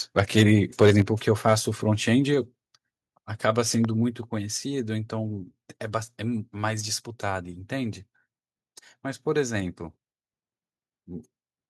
Aquele, por exemplo, que eu faço front-end eu- acaba sendo muito conhecido, então é, bas- é mais disputado, entende? Mas, por exemplo,